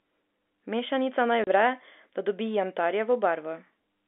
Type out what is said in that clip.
Mešanica naj vre, da dobi jantarjevo barvo.